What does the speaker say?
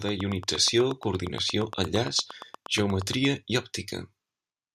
de ionització, coordinació, enllaç, geometria i òptica.